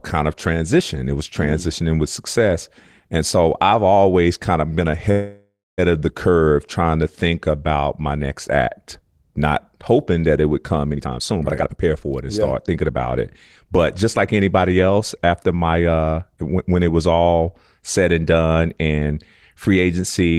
kind of transition. It was mm-hmm. transitioning mm-hmm. with success. And so I've always kind of been ahead of the curve trying to think about my next act not hoping that it would come anytime soon, but I got to prepare for it and yeah. start thinking about it. But just like anybody else, after my uh, when it was all said and done, and free agency